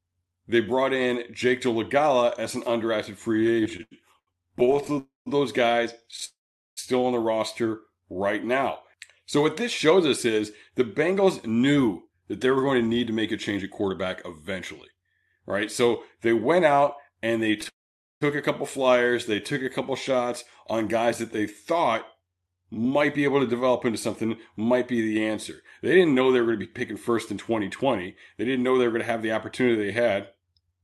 they brought in Jake Dolegala as an undrafted free agent. Both of those guys still on the roster right now. So what this shows us is the Bengals knew that they were going to need to make a change at quarterback eventually, right? So they went out and they took a couple flyers, they took a couple shots on guys that they thought might be able to develop into something, might be the answer. They didn't know they were going to be picking first in 2020. They didn't know they were going to have the opportunity they had